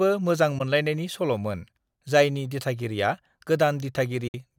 मोजां मोनलायनायनि सल'मोन, जायनि दिथागिरिआ गोदान दिथागिरि